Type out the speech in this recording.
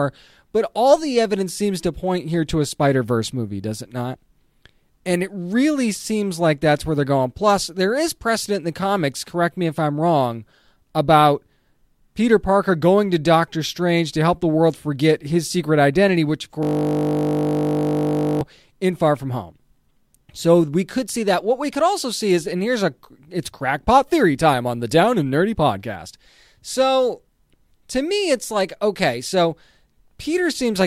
but all the evidence seems to point here to a Spider-Verse movie, does it not? And it really seems like that's where they're going. Plus, there is precedent in the comics, correct me if I'm wrong, about Peter Parker going to Doctor Strange to help the world forget his secret identity, which, of course, in Far From Home. So we could see that. What we could also see is, and here's a it's crackpot theory time on the Down and Nerdy podcast. So to me, it's like, okay, so Peter seems like